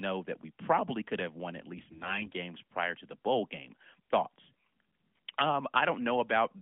know that we probably could have won at least nine games prior to the bowl game. Thoughts? Um, I don't know about,